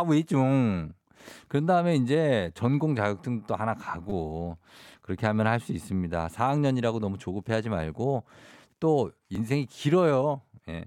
짜오이중. 그런 다음에 이제 전공 자격증도 하나 가고 그렇게 하면 할 수 있습니다. 4학년이라고 너무 조급해하지 말고 또 인생이 길어요. 예.